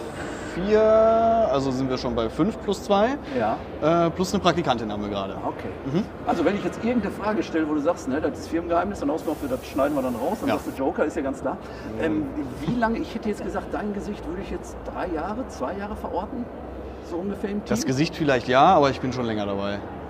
vier, also sind wir schon bei fünf plus zwei. Ja. Äh, plus eine Praktikantin haben wir gerade. Okay. Mhm. Also wenn ich jetzt irgendeine Frage stelle, wo du sagst, ne, das ist Firmengeheimnis, dann ausmachen für das schneiden wir dann raus, dann ja. sagst du Joker, ist ja ganz da. Mhm. Ähm, wie lange, ich hätte jetzt gesagt, dein Gesicht würde ich jetzt drei Jahre, zwei Jahre verorten? So ungefähr im Team? Das Gesicht vielleicht ja, aber ich bin schon länger dabei.